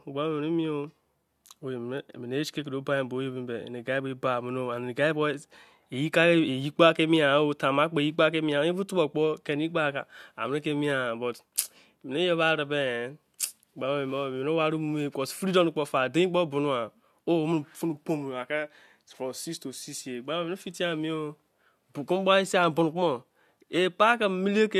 emio, mene hk ke bin-bo mi-ne, emi guy be bai mine-ye be ye jee ene mie anyo freedom kpo fa din kpo buno wa phone kpo pomo, 6to6 mene fit, e pa-ke mularu,